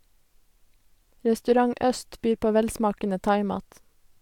Restaurant Øst byr på velsmakende thaimat.